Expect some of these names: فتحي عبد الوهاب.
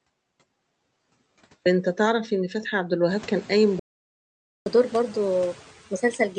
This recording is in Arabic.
انت تعرف ان فتحي عبد الوهاب كان قايم بدور برضو مسلسل